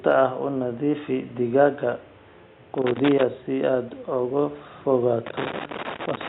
ah u nadiifi digaagga quudiya si aad uga fogaato